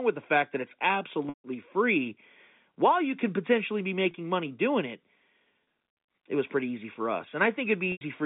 with the fact that it's absolutely free, while you can potentially be making money doing it, it was pretty easy for us. And I think it'd be easy for